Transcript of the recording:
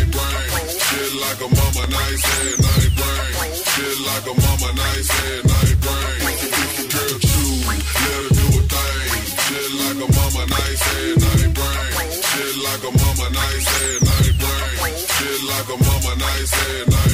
brain. Shit like a mama, nice and night brain. Shit like a mama, nice and night brain. If you girl choose, let her do a thing. Shit like a mama, nice and night brain. Shit like a mama, nice and night brain. Shit like a mama, nice and night